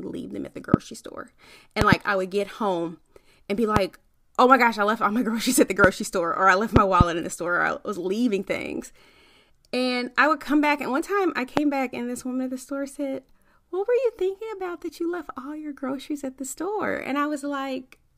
leave them at the grocery store. And like I would get home and be like, oh my gosh, I left all my groceries at the grocery store, or I left my wallet in the store, or I was leaving things. And I would come back, and one time I came back, and this woman at the store said, What were you thinking about that you left all your groceries at the store? And I was like,